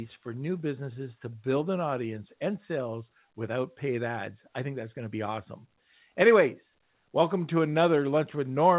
for new businesses to build an audience and sales without paid ads. I think that's going to be awesome. Anyways, welcome to another Lunch with Norm